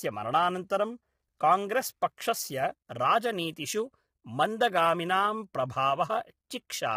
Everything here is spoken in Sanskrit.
मरणानन्तरं, काङ्ग्रेस्पक्षस्य राजनीतिषु मन्दगामिनां प्रभावः चिक्षाय।